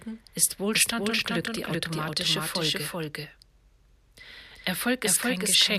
ist Wohlstand und Glück die automatische Folge. Erfolg ist kein